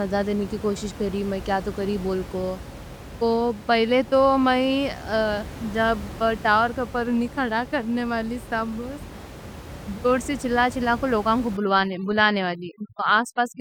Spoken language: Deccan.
سزا دینے کی۔ کوشش کری، میں کیا تو کری بول کو پہلے تو میں۔ جب ٹاور کے۔ پر اُنہیں کھڑا کرنے والی ستھامبوس زور سے چلا۔ چلا چلا کو لوگاں کو بلانے والی۔ آس پاس